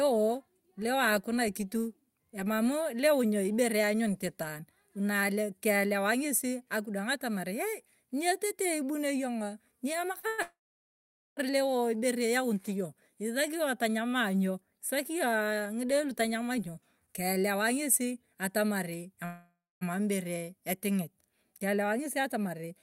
leo, leo akuna kito, emamu leo ny’o ibere eanyunit itaan, kielewaya ng’esi akidwang atamari yei nyotete ibunio yong’o nyoemakar leo ibere iyaunit yong isaki yong atanyama ny’o saki yong ngidelu tanyama ny’o kielewa ng’esi atamari emakar ibere etingit, kielewayo ng’esi atamari